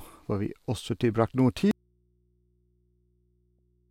Hvor vi også tilbrakte noe tid,